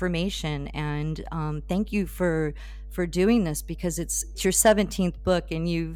information. And um, thank you for for doing this because it's, it's your 17th book and you've